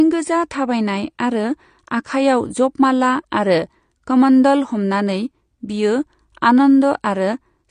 आइथिंगोजा थाबायनाय आरो आखाइयाव जप माला आरो कमण्डल हमनानै, बियो आनन्द आरो